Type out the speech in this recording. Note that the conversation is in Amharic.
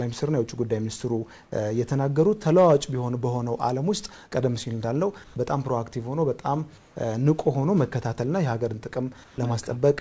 ሚኒስትርና የውጭ ጉዳይ ሚኒስትሩ የተናገሩት። ተለዋዋጭ ቢሆን በሆነው ዓለም ውስጥ ቀደም ሲል እንዳለው በጣም ፕሮአክቲቭ ሆኖ በጣም ንቁ ሆኖ መከታተልና የሀገርን ጥቅም ለማስጠበቅ